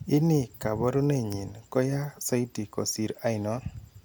ini kaparunenyin koya saiti kosir anon?